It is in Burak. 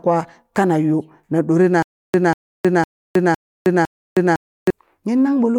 kakwa kana yo na ɗorena nin nangɓo lo